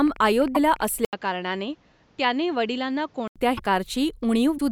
अयोध्येला असल्याकारणाने त्याने वडिलांना कोणत्याही प्रकारची उणीव